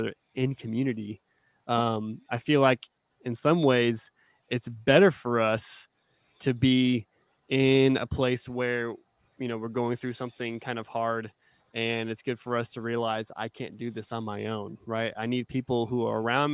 in community um, i feel like in some ways it's better for us to be in a place where you know we're going through something kind of hard and it's good for us to realize i can't do this on my own right i need people who are around